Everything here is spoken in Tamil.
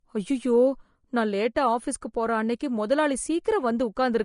அய்யய்யோ நான் லேட்டா ஆஃபீஸ்க்கு போற அன்னைக்கு முதலாளி சீக்கிரம் வந்து உட்கார்ந்து